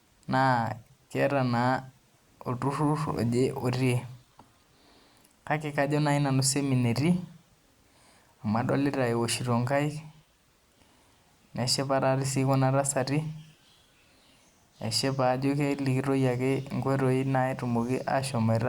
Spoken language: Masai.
naa keeta olturur otii kake kajo naaji nanu semina etii amu adolit aeoshito enkaik esipa ajo kelikini eneiko peetum ashom